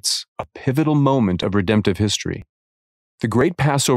a pivotal moment of redemptive history. The great Passover